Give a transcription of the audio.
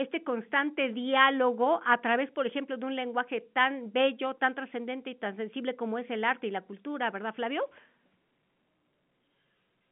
este constante diálogo a través, por ejemplo, de un lenguaje tan bello, tan trascendente y tan sensible como es el arte y la cultura, ¿verdad, Flavio?